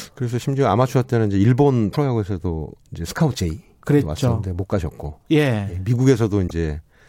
그래서 심지어 아마추어 때는 이제 일본 프로야구에서도 이제 스카우트 제이 그랬죠. 왔었는데 못 가셨고. 예. 예 미국에서도 이제